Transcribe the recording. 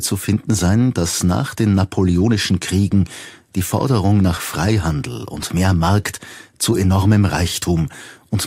zu finden sein, dass nach den napoleonischen Kriegen die Forderung nach Freihandel und mehr Markt zu enormem Reichtum und